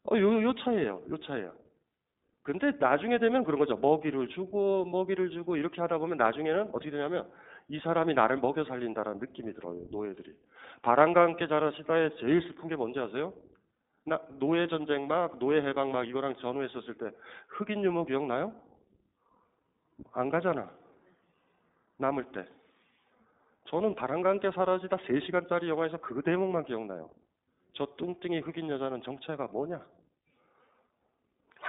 어, 요, 요 차이에요. 요 차이에요. 근데 나중에 되면 그런 거죠. 먹이를 주고 먹이를 주고 이렇게 하다 보면 나중에는 어떻게 되냐면 이 사람이 나를 먹여 살린다라는 느낌이 들어요. 노예들이 바람과 함께 자라시다에 제일 슬픈 게 뭔지 아세요? 나 노예 전쟁 막 노예 해방 막 이거랑 전후했었을 때 흑인 유모 기억나요? 안 가잖아. 남을 때. 저는 바람과 함께 사라지다 3시간짜리 영화에서 그 대목만 기억나요. 저 뚱뚱이 흑인 여자는 정체가 뭐냐?